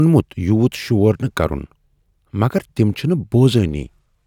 ووٚنمت یوٗت شور نہ کرن، مگر تم چھنہٕ بوزانٕے۔